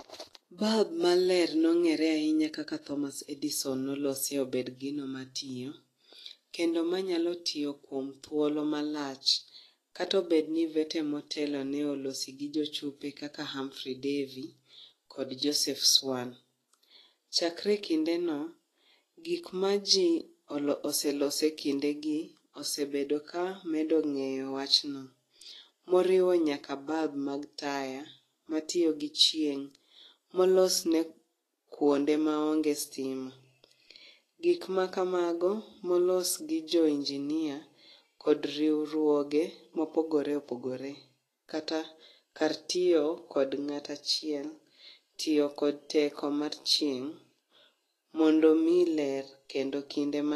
Balb maler nong'ere ahinya kaka Thomas Edison nolosi obed gino matiyo, kendo manyalo tiyo kuom thuolo malach. Katobed ni vete motelo ne olosi go jochope kaka Humfrey Devy kod Joseph Swan. Chakre e kinde no, gik ma ji oseloso e kinde gi osebedo ka medo ng'eyo wach no. Moriwo nyaka balb mag taya, matiyo gi chieng', molos ne kuonde maonge stima. Gik ma kamago molos ne jo injinia, kod riwruoge mopogore opogore. Kata kar tiyo kod ng'atachiel, tiyo kod teko mar chieng' mondo miyi ler. Kendo kinde